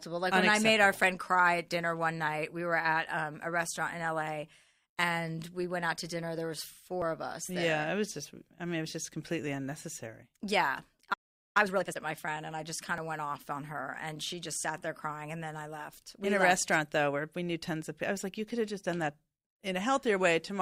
Like unacceptable. when I made our friend cry at dinner one night, we were at um, a restaurant in LA and we went out to dinner. There was four of us. There. Yeah, it was just I mean, it was just completely unnecessary. Yeah. I was really pissed at my friend and I just kind of went off on her and she just sat there crying and then I left. We in a left. restaurant though where we knew tons of people. I was like you could have just done that in a healthier way tomorrow.